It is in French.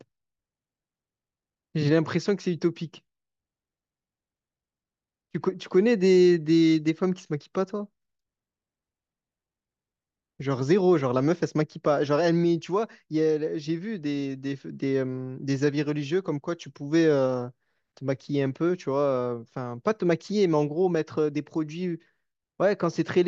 J'ai l'impression que c'est utopique. Tu, co- tu connais des, des, des femmes qui se maquillent pas, toi? Genre zéro, genre la meuf, elle se maquille pas. Genre, elle met, tu vois, il y a- j'ai vu des, des, des, euh, des avis religieux comme quoi tu pouvais. euh, te maquiller un peu, tu vois, euh, enfin pas te maquiller, mais en gros mettre euh, des produits Ouais, quand c'est très